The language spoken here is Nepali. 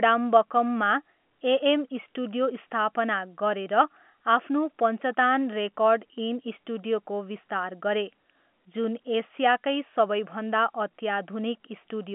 कोडाम्बक्कममा एएम स्टुडियो स्थापना गरेर आफ्नो पञ्चतान रेकर्ड इन स्टुडियोको विस्तार गरे, जुन एसियाकै सबैभन्दा अत्याधुनिक स्टुडियो